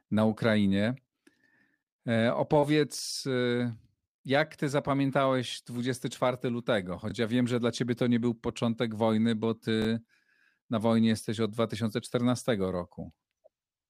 na Ukrainie. E, opowiedz, jak ty zapamiętałeś 24 lutego? Choć ja wiem, że dla ciebie to nie był początek wojny, bo ty na wojnie jesteś od 2014 roku.